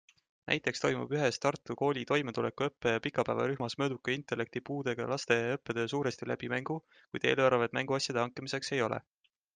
Näiteks toimub ühes Tartu kooli toimetuleku õppe- ja pikapäevarühmas mõõduka intellekti puudega laste õppetöö suuresti läbi mängu, kuid eelarvet mänguasjade hankimiseks ei ole.